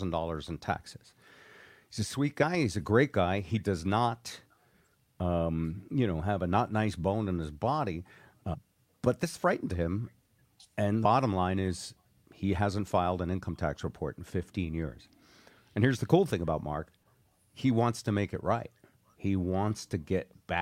in taxes. He's a sweet guy, he's a great guy. He does not, um, you know, have a not nice bone in his body, uh, but this frightened him. And bottom line is, he hasn't filed an income tax report in 15 years. And here's the cool thing about Mark he wants to make it right, he wants to get